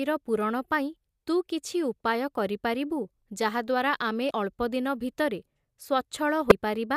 ପୂରଣ ପାଇଁ, ତୁ କିଛି ଉପାୟ କରିପାରିବୁ, ଯାହାଦ୍ୱାରା ଆମେ ଅଳ୍ପଦିନ ଭିତରେ, ସ୍ଵଚ୍ଛଳ ହୋଇପାରିବା ।